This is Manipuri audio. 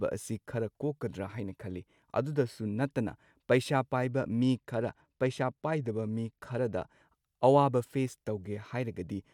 ꯑꯁꯤ ꯈꯔ ꯀꯣꯛꯀꯗ꯭ꯔꯥ ꯍꯥꯏꯅ ꯈꯜꯂꯤ꯫ ꯑꯗꯨꯗꯁꯨ ꯅꯠꯇꯅ ꯄꯩꯁꯥ ꯄꯥꯏꯕ ꯃꯤ ꯈꯔ ꯄꯩꯁꯥ ꯄꯥꯏꯗꯕ ꯃꯤ ꯈꯔꯗ ꯑꯋꯥꯕ ꯐꯦꯁ ꯇꯧꯒꯦ ꯍꯥꯏꯔꯒꯗꯤ